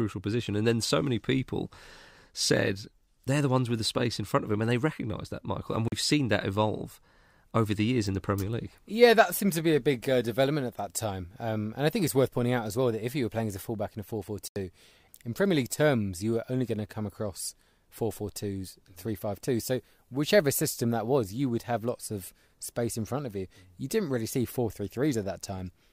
crucial position, and then so many people said they're the ones with the space in front of them, and they recognise that, Michael. And we've seen that evolve over the years in the Premier League. Yeah, that seemed to be a big uh, development at that time. Um, and I think it's worth pointing out as well that if you were playing as a fullback in a 4 4 2, in Premier League terms, you were only going to come across Four four 442s, 352s. So whichever system that was, you would have lots of space in front of you. You didn't really see four three threes at that time.